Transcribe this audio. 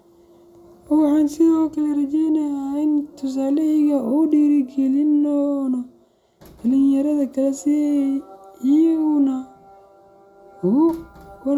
Waxaan sidoo kale rajeynayaa in tusaalahayga uu dhiirigelin doono dhalinyarada kale si ay iyaguna ugu